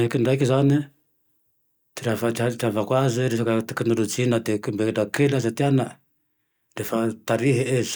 ndraiky zane ty raha fahatreavako aze teknolojia na de ko mbola kely aza ty anane de fa tarihie